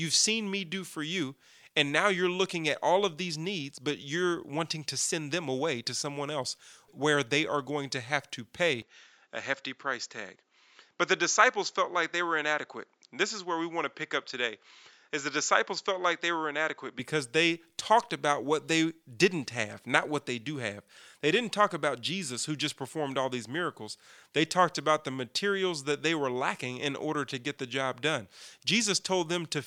you've seen me do for you. And now you're looking at all of these needs, but you're wanting to send them away to someone else where they are going to have to pay a hefty price tag. But the disciples felt like they were inadequate. This is where we want to pick up today is the disciples felt like they were inadequate because they talked about what they didn't have, not what they do have. They didn't talk about Jesus who just performed all these miracles. They talked about the materials that they were lacking in order to get the job done. Jesus told them to